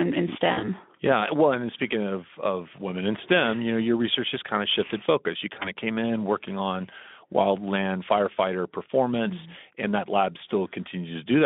in STEM. Yeah, well, and speaking of of women in STEM, you know, your research has kind of shifted focus. You kind of came in working on wildland firefighter performance, mm-hmm. and that lab still continues to do